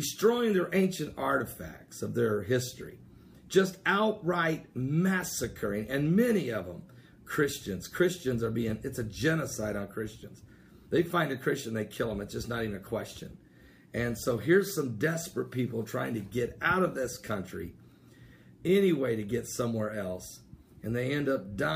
destroying their ancient artifacts of their history, just outright massacring, and many of them Christians. Christians are being, it's a genocide on Christians. They find a Christian, they kill them. It's just not even a question. And so here's some desperate people trying to get out of this country any way to get somewhere else. And they end up dying